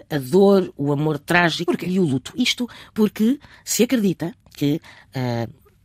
a dor, o amor trágico Porquê? e o luto. Isto porque se acredita que uh,